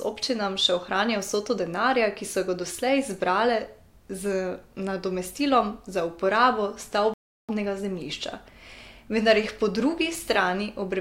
občinam še ohranja vsoto denarja, ki so ga doslej zbrale z nadomestilom za uporabo stavbnega zemljišča, vendar jih po drugi strani